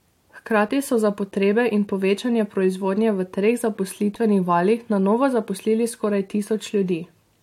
Hkrati so za potrebe in povečanje proizvodnje v treh zaposlitvenih valih na novo zaposlili skoraj tisoč ljudi.